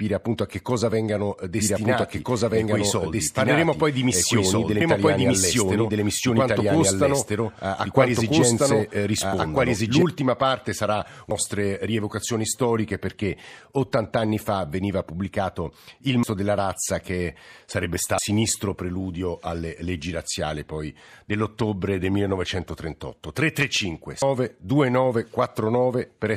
appunto a che cosa vengano eh, destinati eh, quei soldi. Parleremo poi di missioni, delle italiane all'estero, di quanto costano, eh, a quali esigenze eh, rispondano. L'ultima parte sarà una nostre rievocazioni storiche perché 80 anni fa veniva pubblicato il manifesto della razza che sarebbe stato sinistro preludio alle leggi razziali poi dell'ottobre del 1938. 335 699 2949 per